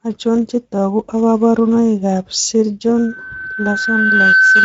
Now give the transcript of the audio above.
Achon chetogu ak kaborunoik ab Sjorgen Larsson like